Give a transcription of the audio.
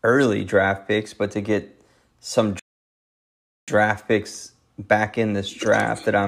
early draft picks, but to get some draft picks back in this draft that